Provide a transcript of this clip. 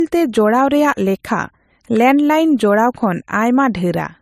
ᱛᱮ ᱡᱚᱲᱟᱣ ᱨᱮᱭᱟᱜ ᱞᱮᱠᱷᱟ ᱞᱮᱱᱰᱞᱟᱭᱤᱱ ᱡᱚᱲᱟᱣ ᱠᱷᱚᱱ ᱟᱭᱢᱟ ᱰᱷᱮᱨᱟ ᱾